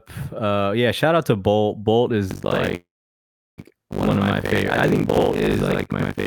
Uh yeah, shout out to Bolt. Bolt is like one of my favorite I think Bolt is like my favorite East County